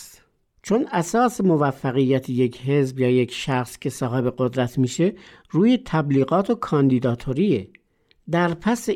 چون اساس موفقیت یک حزب یا یک شخص که صاحب قدرت میشه روی تبلیغات و کاندیداتوریه در پس